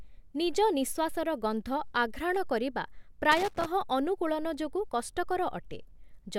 ନିଜ ନିଃଶ୍ୱାସର ଗନ୍ଧ ଆଘ୍ରାଣ କରିବା ପ୍ରାୟତଃ ଅନୁକୂଳନ ଯୋଗୁଁ କଷ୍ଟକର ଅଟେ,